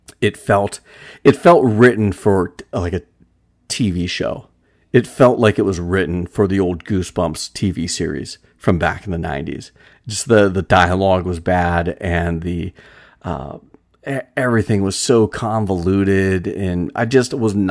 it felt, it felt written for like a TV show. It felt like it was written for the old Goosebumps TV series from back in the 90s. Just the, the dialogue was bad and the uh, everything was so convoluted. And I just was